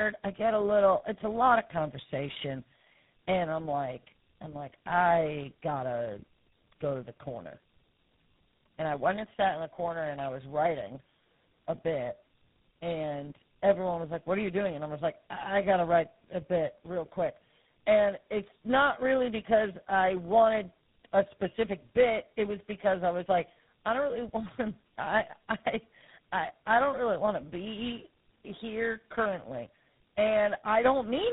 I get a little, it's a lot of conversation. And I'm like, I'm like, I gotta go to the corner. And I went and sat in the corner and I was writing a bit. And everyone was like, What are you doing? And I was like, I gotta write a bit real quick. And it's not really because I wanted a specific bit. It was because I was like, I don't really want I I I I don't really want to be here currently. And I don't mean